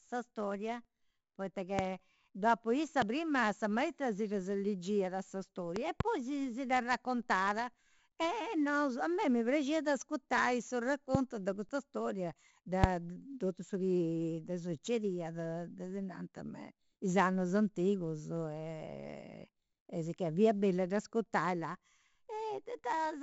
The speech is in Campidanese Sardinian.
sa storia poita ca prima sa maistra si ddas ligiat sa storia e poi si si dda raccontat. E nosu a mei mi praxiat ascurtai su raccontu de custa storia de totu su chi sucediat, tesinanta me is annus antigus e sicchè fiat bellu a dd' ascurtai, là. Is